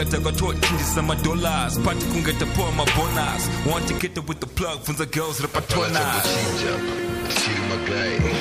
takatotindisa madollars pati kunge tapuwa mabonus wantiketa with the plug funza girls repatonapana changuchinja tichiri magai